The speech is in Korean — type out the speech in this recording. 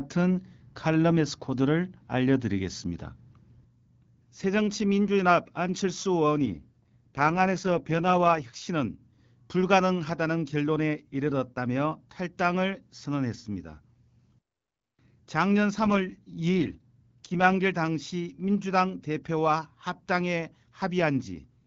같은 칼럼에스 코드를 알려드리겠습니다. 새정치 민주연합 안철수 의원이 당 안에서 변화와 혁신은 불가능하다는 결론에 이르렀다며 탈당을 선언했습니다. 작년 3월 2일 김한길 당시 민주당 대표와 합당에 합의한 지